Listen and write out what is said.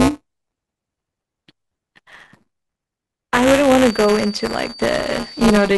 I wouldn't want to go into like the, you know, the